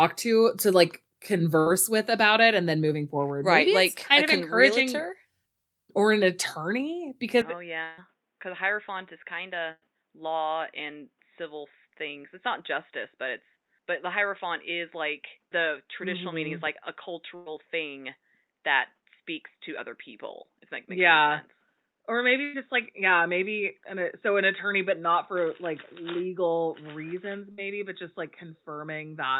to to like converse with about it and then moving forward. Right. Maybe like kind of encouraging. Realtor? or an attorney because oh yeah because hierophant is kind of law and civil things it's not justice but it's but the hierophant is like the traditional mm-hmm. meaning is mm-hmm. like a cultural thing that speaks to other people if that makes yeah. sense or maybe just like yeah maybe an, so an attorney but not for like legal reasons maybe but just like confirming that